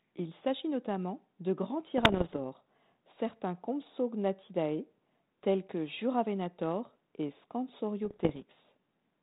Il s’agit notamment de grands tyrannosaures, certains compsognathidae tels que Juravenator et Scansoriopteryx.